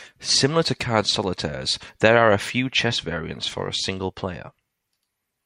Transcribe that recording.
Similar to card solitaires, there are a few chess variants for a single player.